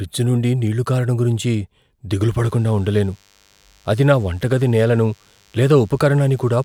fridge నుండి నీళ్ళు కారడం గురించి దిగులు పడకుండా ఉండలేను, అది నా వంటగది నేలను లేదా ఉపకరణాన్ని కూడా